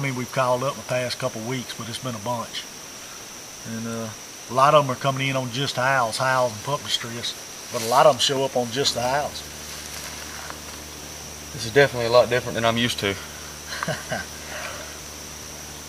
many we've called up in the past couple weeks, but it's been a bunch. And uh, a lot of them are coming in on just howls, howls and pup stress, but a lot of them show up on just the howls. This is definitely a lot different than I'm used to.